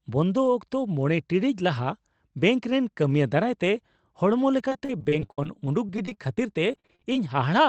ᱵᱚᱱᱫᱚ ᱚᱠᱛᱚ ᱕ ᱴᱤᱲᱤᱡ ᱞᱟᱦᱟ ᱵᱮᱹᱝᱠ ᱨᱮᱱ ᱠᱟᱹᱢᱤᱭᱟᱹ ᱫᱟᱨᱟᱭᱛᱮ ᱦᱚᱲᱢᱚ ᱞᱮᱠᱟᱛᱮ ᱵᱮᱹᱝᱠ ᱠᱷᱚᱱ ᱩᱰᱩᱠ ᱜᱤᱰᱤ ᱠᱷᱟᱹᱛᱤᱨᱛᱮ ᱤᱧ ᱦᱟᱦᱟᱲᱟᱜ